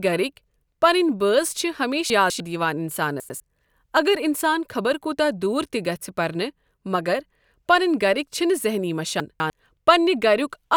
گَرکۍ پنٕنۍ بٲژ چھ ہمیشہِ یاد یِوان اِنسانَس اگر اِنسان خبر کوٗتاہ دوٗر تہِ گژھہِ پَرنہِ مگر پنٕنۍ گَرِکۍ چھِنہٕ ذہٕنۍ مَشان پننِہ گرک